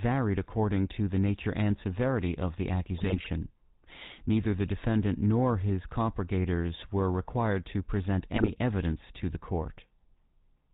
varied according to the nature and severity of the accusation. Neither the defendant nor his compurgators were required to present any evidence to the court.